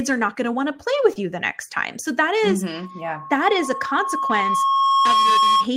are not going to want to play with you the next time so that is, mm-hmm. yeah that is a consequence of your